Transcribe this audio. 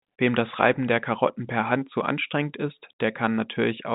Wem das Reiben der Karotten per Hand zu anstrengend ist, der kann natürlich auch